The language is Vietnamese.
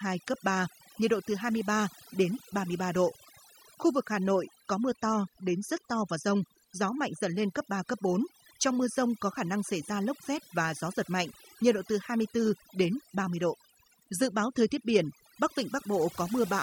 2, cấp 3, nhiệt độ từ 23 đến 33 độ. Khu vực Hà Nội có mưa to đến rất to và rông, gió mạnh dần lên cấp 3, cấp 4. Trong mưa rông có khả năng xảy ra lốc xét và gió giật mạnh, nhiệt độ từ 24 đến 30 độ. Dự báo thời tiết biển, Bắc Vịnh Bắc Bộ có mưa bão,